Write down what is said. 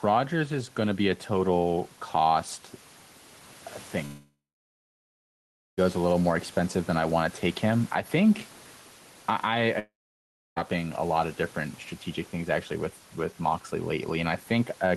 Rogers is going to be a total cost thing goes a little more expensive than I want to take him. I think I, I, workshopping a lot of different strategic things actually with with Moxley lately. And I think a